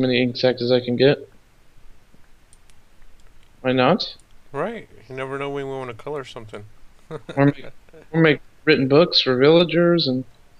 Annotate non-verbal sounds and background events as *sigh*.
many ink sacs as I can get. Why not? Right. You never know when we want to color something. *laughs* or, make, or make written books for villagers, and